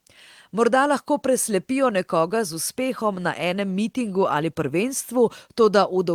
Morda lahko preslepijo nekoga z uspehom na enem mitingu ali prvenstvu, toda v